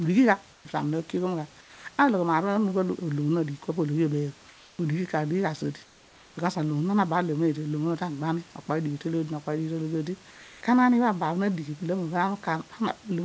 gha maar olo olom onuma amogho po ologhi odi obeebh bkus ana abal ilom, olom onuma tu gbani mokpo olo idigh towughi odi nolo idigh io tolughi